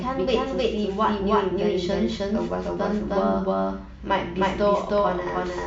we can't wait to see what new inventions the western world might bestow upon